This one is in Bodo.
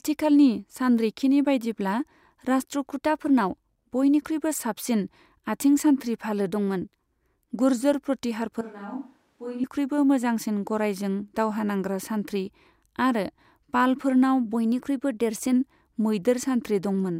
आथिखालनि सानरिखिनि बायदिब्ला, राष्ट्रकूटाफोरनाव बयनिख्रुइबो साबसिन आथिं सानथ्रि फालो दंमोन, गुर्जर प्रतिहारफोरनाव बयनिख्रुइबो मोजांसिन गरायजों दावहा नांग्रा सान्थ्रि आरो पालफोरनाव बयनिख्रुइबो देरसिन मैदेर सान्थ्रि दंमोन।